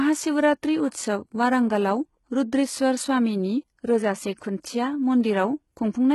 महाशिवरात्रि उत्सव वारंगलआव रुद्रेश्वर स्वामीनि रोजासे खुन्थिया मन्दिरआव खुंफुंनाय